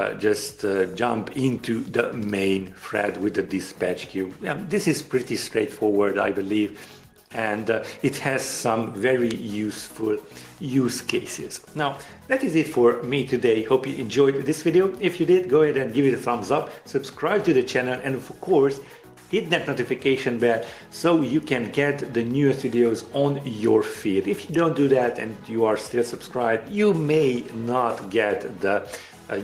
just uh, jump into the main thread with the dispatch queue yeah, this is pretty straightforward i believe and uh, it has some very useful use cases. Now that is it for me today. Hope you enjoyed this video. If you did, go ahead and give it a thumbs up, subscribe to the channel and of course hit that notification bell so you can get the newest videos on your feed. If you don't do that and you are still subscribed, you may not get the uh,